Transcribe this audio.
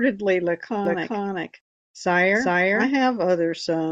laconic: "Sire, I have other sons".